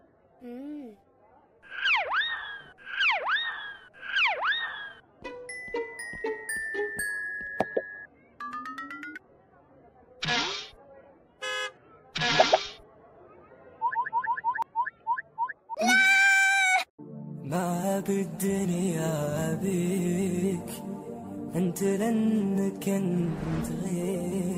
مم. بالدنيا أبيك أنت لأنك أنت غير